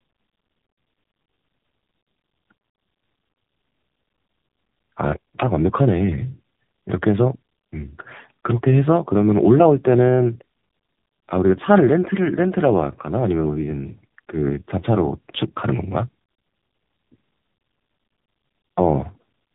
아, 딱 완벽하네. 이렇게 해서, 음. 그렇게 해서, 그러면 올라올 때는, 아, 우리가 차를 렌트를, 렌트라고 할까나? 아니면 우리는 그 자차로 쭉 가는 건가? 어,